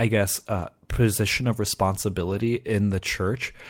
I guess. Uh, position of responsibility in the church,